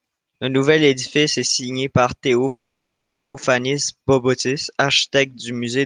Le nouvel édifice est signé par Theofanis Bobotis, architecte du musée